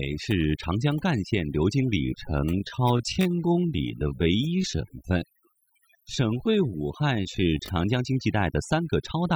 北是长江干线流经里程超千公里的唯一省份，省会武汉是长江经济带的三个超大